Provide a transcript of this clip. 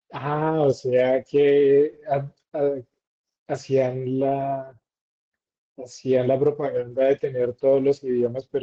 Ah, o sea que ha- ha- hacían la, hacían la propaganda de tener todos los idiomas, pero